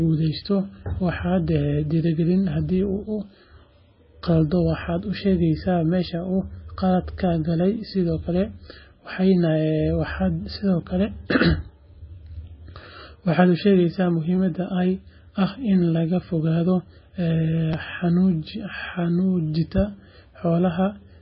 guulaysto waxaad dhiirrigelinaysaa haddii uu khaldo waxaad u sheegaysaa meesha uu qaladka ka galay sidoo kale waxaad u sheegaysaa muhiimadda ah in laga fogaado xanuujinta xoolaha